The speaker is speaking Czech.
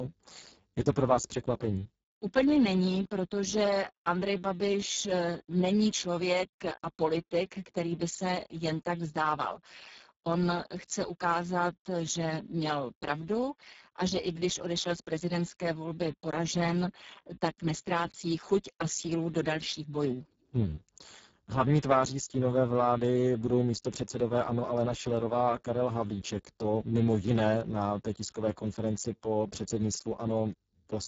Je to pro vás překvapení? Úplně není, protože Andrej Babiš eh, není člověk a politik, který by se jen tak vzdával. On chce ukázat, že měl pravdu a že i když odešel z prezidentské volby poražen, tak nestrácí chuť a sílu do dalších bojů. Hmm. Hlavní tváří stínové vlády budou místo předsedové Ano Alena Šilerová a Karel Havlíček. To mimo jiné na té tiskové konferenci po předsednictvu Ano vlastně